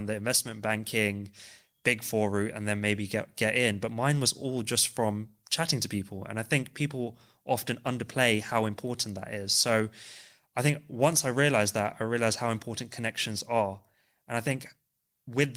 the investment banking, big four route, and then maybe get, get in. But mine was all just from chatting to people. And I think people often underplay how important that is. So I think once I realized that, I realized how important connections are. And I think with